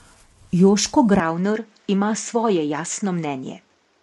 Joško Gravner ima svoje jasno mnenje.